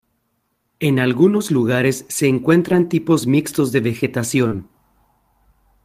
En algunos lugares se encuentran tipos mixtos de vegetación.